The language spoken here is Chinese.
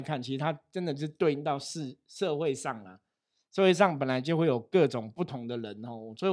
看，其实他真的是对应到社社会上啊。社会上本来就会有各种不同的人哦，所以